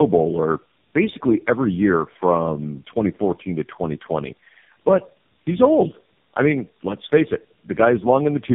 Bowler basically every year from 2014 to 2020, but he's old. I mean, let's face it, the guy's long in the tooth,